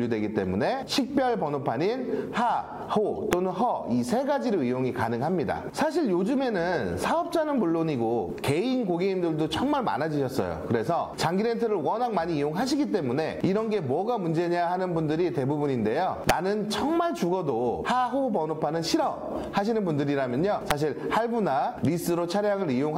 분류되기 때문에 식별 번호판인 하, 호 또는 허 이 세 가지로 이용이 가능합니다. 사실 요즘에는 사업자는 물론이고 개인 고객님들도 정말 많아지셨어요. 그래서 장기 렌트를 워낙 많이 이용하시기 때문에 이런 게 뭐가 문제냐 하는 분들이 대부분인데요. 나는 정말 죽어도 하호 번호판은 싫어. 하시는 분들이라면요 사실 할부나 리스로 차량을 이용하실